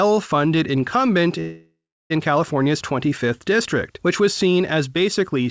funded incumbent in California's 25th district, which was seen as basically